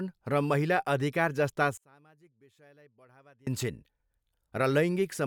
र महिला अधिकार जस्ता सामाजिक विषयलाई बढावा दिन्छिन्, र लैङ्गिक